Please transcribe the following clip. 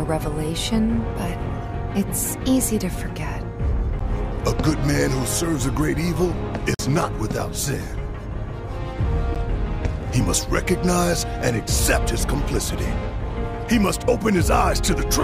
a revelation, but it's easy to forget. A good man who serves a great evil is not without sin. He must recognize and accept his complicity. He must open his eyes to the truth